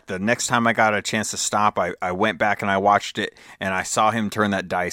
the next time I got a chance to stop, I I went back and I watched it and I saw him turn that dice